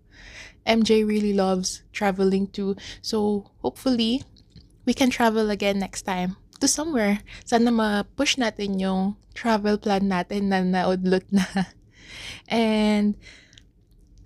MJ really loves traveling too. So hopefully we can travel again next time to somewhere. Sana ma-push natin yung travel plan natin na naudlot na. And